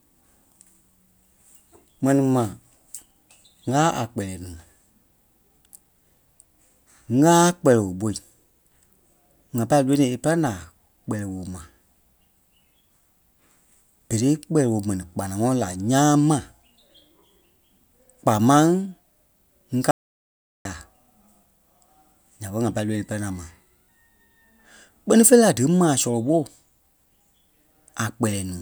Mɛnii ma ŋgaa a kpɛlɛɛ nuu ŋgaa kpɛlɛɛ woo ɓôi. ŋa pâi lónoi é pîlaŋ laa kpɛlɛɛ-woo ma. Berei kpɛlɛɛ wóo mɛni kpanaŋɔɔ la ńyãa ma kpaa máŋ ŋgaa-yɔɔ dîa nya ɓé ŋa pâi lónoi è pîlaŋ la ma. Kpɛ́ni fêi la dímaa sɔlɔ ɓô a kpɛlɛɛ nuu.